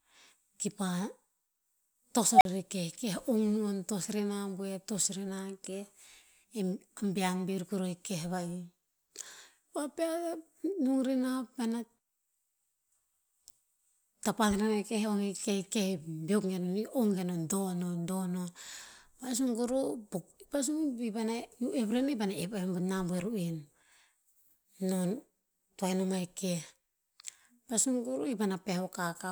kipah tos orer eh keh. Keh ong non, tos reh na buer to reh na eh keh. Eh abean pir kuruh e keh va'ii nung nenah paena, tapan rena e keh ong eh keh- eh keh he beok gen non. I ong gen non, doh non, doh non. Pa'eh sun kuru. i paena, iuh oep reh nah, i peana oep eh na buer ru'en. toa ino mah e keh. Paena sun kuruh, paena peah o kakao